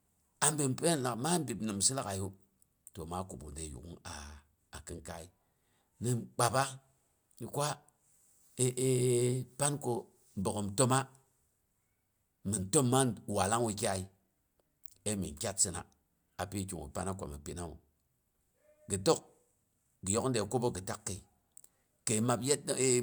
a binn pain lagai, ma bib minsi lag'aiyu, maa kub de yuk'ung a kinkai. Gin kpabas gi kwa əəəi pan ko bogghom təma mɨn təma man wallang wukyai əi min kyatsɨna apyi kigu pana komi pinawu. Gi tək gi yok de kobo gi takkəi, kəi mab yadda,